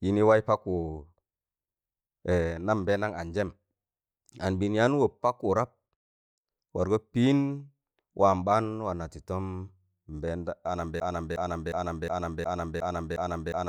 yịni waị pakwụ nam bịịndam anjẹm anabịịn anan wọp pakwụ rab wargọ pịịn waam ɓaan wana tị tọm nbẹndam anabẹẹnam